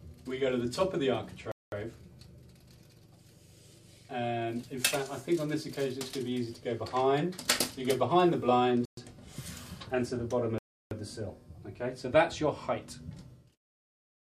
we go to the top of the architrave. And in fact, I think on this occasion it's going to be easy to go behind. So you go behind the blind and to the bottom of the sill. Okay, so that's your height.